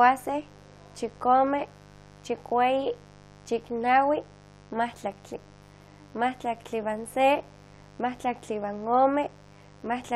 chikuasen, chikome, chikueyi, chiknawi, mahtlaktli, mahtlaktli iwan se, mahtlaktli iwan ome,